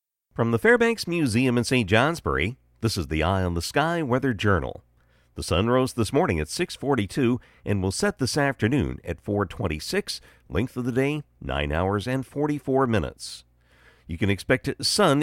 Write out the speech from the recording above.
From the Fairbanks Museum in St. Johnsbury, this is the Eye on the Sky Weather Journal. The sun rose this morning at 6:42 and will set this afternoon at 4:26. Length of the day 9 hours and 44 minutes. You can expect sun